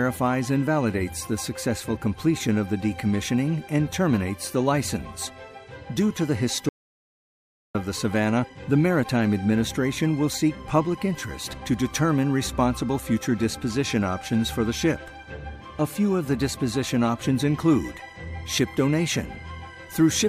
verifies and validates the successful completion of the decommissioning and terminates the license. Due to the historic of the savannah, the Maritime Administration will seek public interest to determine responsible future disposition options for the ship. A few of the disposition options include ship donation, through ship